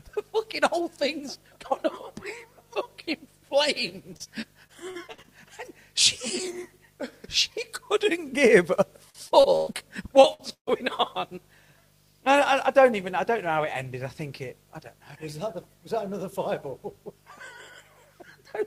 The fucking whole thing's gone up in fucking flames. and she, she couldn't give a fuck what was going on. I, I, I, don't even. I don't know how it ended. I think it. I don't know. Was that, the, was that another fireball? I don't